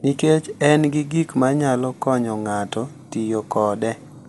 Nikech en gi gik ma nyalo konyo ng’ato tiyo kode.